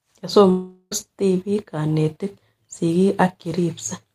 Chesomansots , tipik, kanetik, sigik ak cheripsei